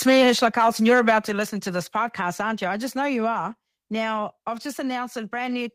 me, Urzila Carlson. You're about to listen to this podcast, aren't you? I just know you are. Now, I've just announced a brand new